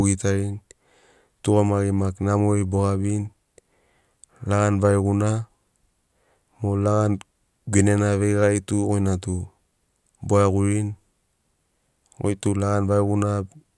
bogitarini tugamagi maki namori bogabini lagani variguna mo lagani guinena veigari tug oi na tub o iaguirini goi tu lagani variguna